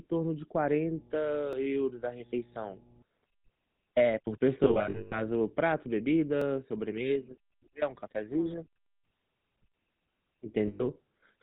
torno de quarenta euros a refeição. É, por pessoa. Aí, no caso, prato, bebida, sobremesa, é um cafezinho, entendeu?